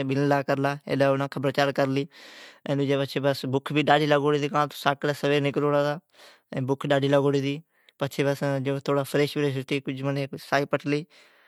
بابین ھاتھ ڈیلا خبرچار کرلی۔ ائین بکھ بھی ڈاڈھی لاگوڑی ھتی کان تو ساکڑوکا نکروڑا ھتا بکھ ڈاڈھی لاگلی ھتی۔ فریش ھتی سائی پٹلی